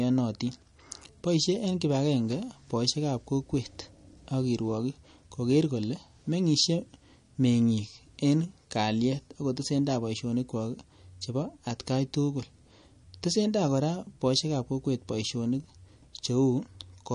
chemoiyonotin. Boishie en kibag'enge boishiek ab kokwet ak kirwogiik kogeer kole mengisie meng'ik en kalyet okotesentai boishonichwak chebo etkan tuguul. Tesentai kora booishiekab kokwet booshonik cheu